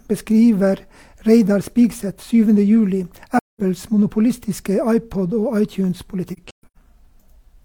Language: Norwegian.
beskriver Reidar Spigseth 7. juli Apples monopolistiske iPod- og iTunes-politikk.